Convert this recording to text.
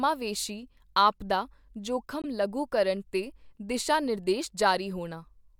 ਸਮਾਵੇਸ਼ੀ ਆਪਦਾ ਜੋਖਮ ਲਘੂਕਰਣ ਤੇ ਦਿਸ਼ਾ ਨਿਰਦੇਸ਼ ਜਾਰੀ ਹੋਣਾ,